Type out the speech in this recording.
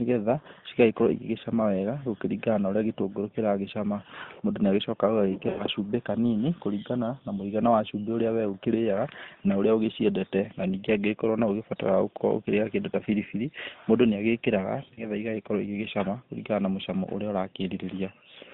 getha cigagĩkorwo igĩgĩcama wega, gũkĩringana na ũrĩa gĩtũngũrũ kĩragĩcama. Mũndũ nĩagĩcokaga ũgagĩkĩra gacumbĩ kanini, kũringana na mũigana wa cumbĩ ũrĩa we ũkĩrĩyaga, na ũrĩa ũgĩciendete, na ningĩ angĩgĩkorwo no ũgĩbataraga gũkorwo ũkĩrĩa na kĩndũ ta biribiri, mũndũ nĩagĩkĩraga, nĩ getha ĩgagĩkorwo igĩgĩcama, kũringana na mucamo ũrĩa ũrakĩrirĩria.